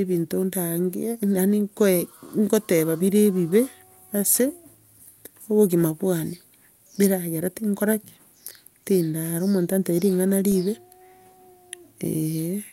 ebinto ndaangie, yaani nkoe nkoteba ebire ebibe ase, obogima bwane, biragere tinkora ki? Tindara. Omonto antebia ringana riibe,